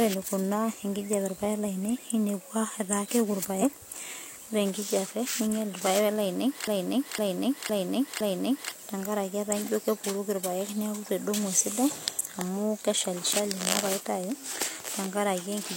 enikuna enkijape irpaek lainei neinepua etaa keku irpaek ore enkijape ninyal irpaek Lainei tenkaraki etaa jio kepuruk irpaek neeku eitu aidong'u esidai amuu kashalishali naa pee aitayu tenkaraki enkijape